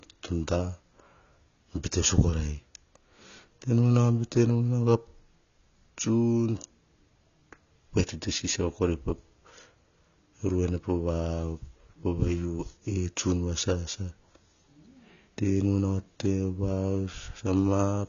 ti to da bete so korai, bete nu nau, bete nu nau, tsun va tete sisio korai nu pa ruwene po vai ietsun va sasa, tete nu nau sasama,